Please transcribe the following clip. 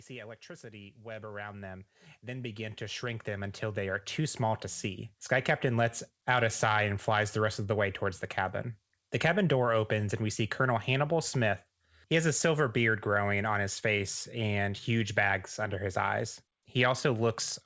see electricity web around them, then begin to shrink them until they are too small to see. Sky Captain lets out a sigh and flies the rest of the way towards the cabin. The cabin door opens and we see Colonel Hannibal Smith. He has a silver beard growing on his face and huge bags under his eyes. He also looks